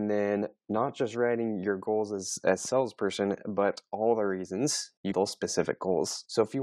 then not just writing your goals as a salesperson, but all the reasons you those specific goals. So if you